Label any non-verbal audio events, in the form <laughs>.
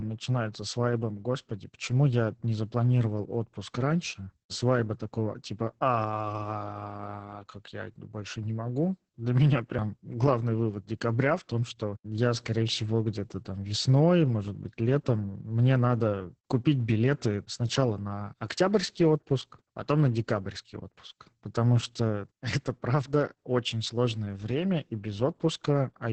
начинается с вайбом, господи, почему я не запланировал отпуск раньше? С вайба такого типа, а как я больше не могу. Для меня прям главный вывод декабря в том, что я, скорее всего, где-то там весной, может быть, летом, мне надо купить билеты сначала на октябрьский отпуск, потом на декабрьский отпуск потому что <laughs> это, правда, очень сложное время, и без отпуска, а